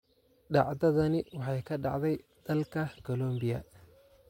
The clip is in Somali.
Dhacdadani waxay ka dhacday dalka Colombia.